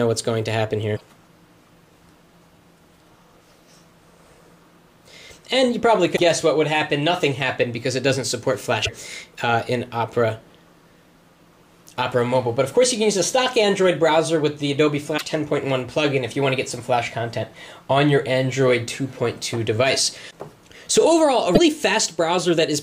know what's going to happen here. And you probably could guessed what would happen. Nothing happened because it doesn't support Flash uh, in Opera. Opera Mobile. But of course, you can use the stock Android browser with the Adobe Flash 10.1 plugin if you want to get some Flash content on your Android 2.2 device. So overall, a really fast browser that is